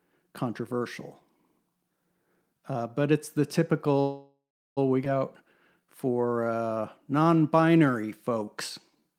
controversial. Uh, but it's the typical we out for uh, non binary folks.